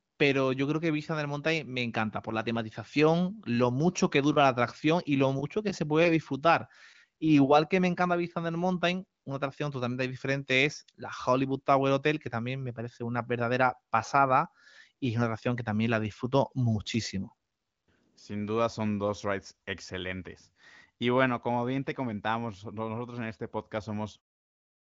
pero yo creo que Big del Mountain me encanta por la tematización, lo mucho que dura la atracción y lo mucho que se puede disfrutar. Igual que me encanta Big del Mountain, una atracción totalmente diferente es la Hollywood Tower Hotel, que también me parece una verdadera pasada y es una atracción que también la disfruto muchísimo. Sin duda son dos rides excelentes. Y bueno, como bien te comentábamos, nosotros en este podcast somos muy furis